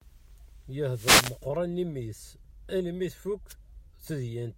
Yehder meqqran i mmi-s almi tfukk tedyant-is.